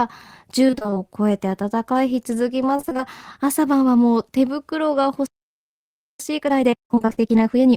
10度を超えて暖かい日続きますが朝晩はもう手袋が欲しいくらいで本格的な冬に向かっ